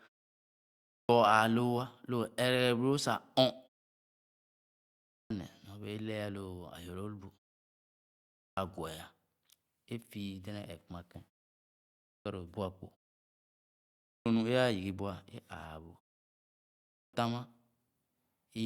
gɔr aa'loo, o'ɛgɛrelõõ sah ɔn é aneh nyorbe͂e͂ ẽ lɛɛ lõ ayɔloo bu; agu'ɛ ã, efü dɛdɛ̃ɛ̃n ee kuma kẽn, beghadõõ buakpò. nu é ayi ghi bu'a, é aa bu. tãm ama, ii